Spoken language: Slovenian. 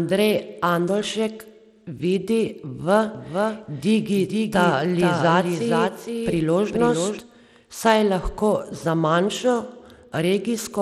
Andrej Andoljšek vidi v digitalizaciji priložnost, saj lahko za manjšo regijsko